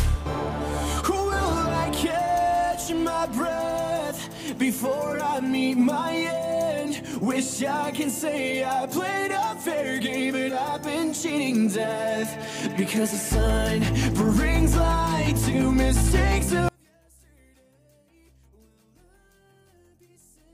before I meet my end. Wish I can say I played a fair game, but I've been cheating death. Because the sun brings light to mistakes of yesterday.